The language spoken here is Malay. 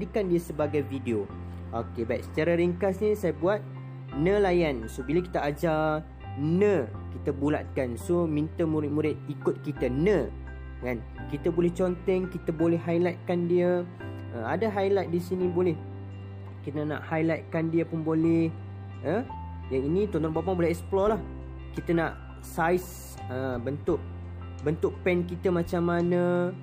jadikan dia sebagai video Okey, baik secara ringkas ni saya buat nelayan so bila kita ajar ne kita bulatkan so minta murid-murid ikut kita ne kan kita boleh conteng kita boleh highlightkan dia Ha, ada highlight di sini boleh kita nak highlightkan dia pun boleh eh? yang ini tuan-tuan dan puan boleh explore lah kita nak size uh, bentuk bentuk pen kita macam mana